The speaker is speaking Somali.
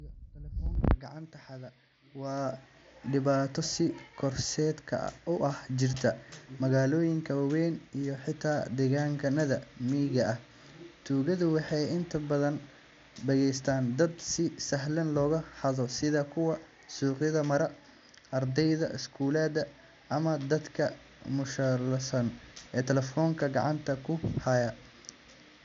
telefoonada gacanta xada waa dhibaato sii kordheysa oo ka jirta magaalooyinka waaweyn iyo xitaa deegaanada miyiga ah. Tuugadu waxay inta badan beegsadaan dad si sahlan looga xado sida kuwa suuqyada mara, ardayda iskuulada, ama dadka mashquulsan ee telefoonkooda gacanta ku haya.